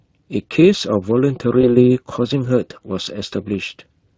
A case of voluntarily causing hurt was established